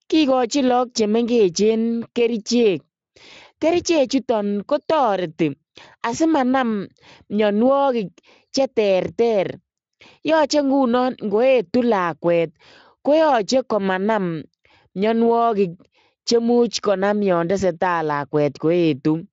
kigachin look che mengechen kerichek. Keriche chuton ko toreti asimanam mianwogik cheterter. Yoche ngunon ngoetu lakwet koyache komanam mianwogik che much konam yotesetai lakwet koetu.